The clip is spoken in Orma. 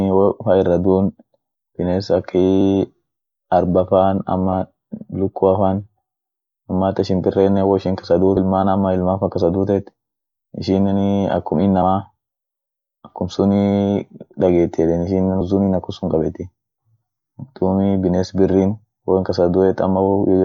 wo fa irradun biness akii arba fa ama lukuafan ama hata shimpirenen woishin kasa duut woilman ama woilman fan kasa duutet isheneni akum inamaa akumsunii dageti eden ishinen huzuni akunsun kabeti, duumi biness birin woin kasa duet ama wo